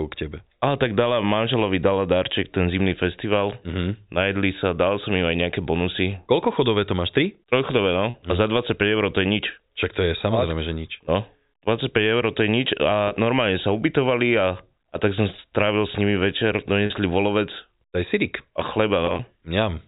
k tebe. Ale tak dala manželovi, dala darček ten zimný festival, Mm-hmm. najedli sa, dal som im aj nejaké bonusy. Koľko chodové to máš, 3? Trojchodové, no. Mm-hmm. A za 25 eur to je nič. Však to je samozrejme, Fakt? že nič. No, 25 eur to je nič a normálne sa ubytovali a, a tak som strávil s nimi večer, donesli volovec. To je sirik. A chleba, no. Mňam.